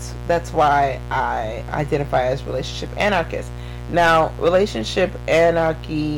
that's why I identify as relationship anarchist. Now, relationship anarchy